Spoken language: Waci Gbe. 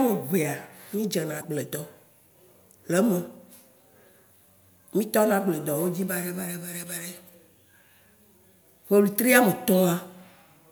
amvea, mí dzena agblé ɖɔ lé emɛ. Mi tɔna agblédɔwo dzi baɖɛbaɖɛbaɖɛbaɖɛ. Eƒe wétri amétɔ̃a,